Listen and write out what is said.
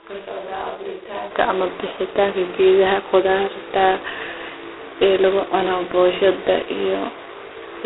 kasocdo abuurtinka ama baxitanka geedaha qudharta iyo lagucuno bonshada iyo